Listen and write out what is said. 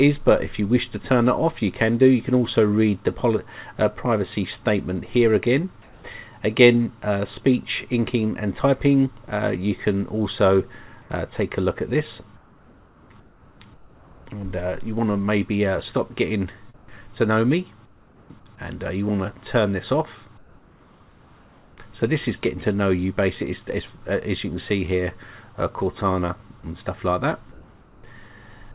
is, but if you wish to turn that off, you can do. You can also read the uh, privacy statement here again. Again, uh, speech, inking, and typing. Uh, you can also uh, take a look at this, and you want to maybe stop getting to know me, and you want to turn this off. So this is getting to know you basically, it's, it's, uh, as you can see here, uh, Cortana and stuff like that.